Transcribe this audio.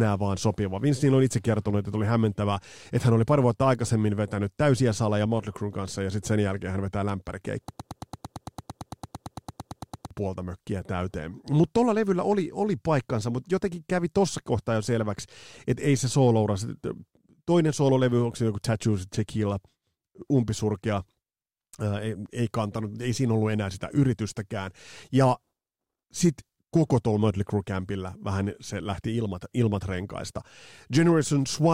enää vaan sopiva. Vince Neil on itse kertonut, että oli hämmentävää, että hän oli pari vuotta aikaisemmin vetänyt täysiä ja Motley Crue kanssa ja sitten sen jälkeen hän vetää lämpärikeikkoja puolta mökkiä täyteen. Mutta tuolla levyllä oli, oli paikkansa, mutta jotenkin kävi tuossa kohtaa jo selväksi, että ei se sooloura, toinen soololevy, onko se joku Tattoos Tequila, umpisurkea, ei, ei kantanut, ei siinä ollut enää sitä yritystäkään. Ja sitten koko tuolla Mötley crew Campillä vähän se lähti ilmat, ilmat renkaista. Generation Swine,